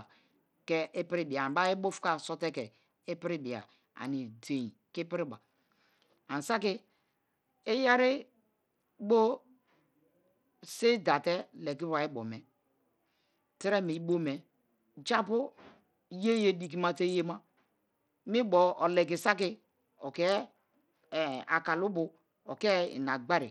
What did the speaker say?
bari bu̱fuka so̱ te̱ ke̱ ipiribia ani di̱e̱n ke̱ ipiriba. Ani̱ saki̱ iyeri bo̱ si̱bi̱date̱ legi wari bome, tireme ibo me japu yeye dikimate yema mibo olegi saki o̱ke̱ e̱e̱h akalu bo̱ okee ina gberi